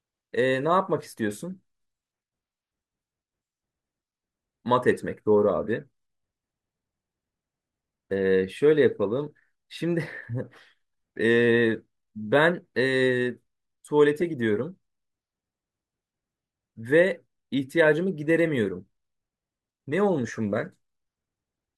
e, ne yapmak istiyorsun? Mat etmek. Doğru abi. E, şöyle yapalım. Şimdi e, ben e, tuvalete gidiyorum ve ihtiyacımı gideremiyorum. Ne olmuşum ben?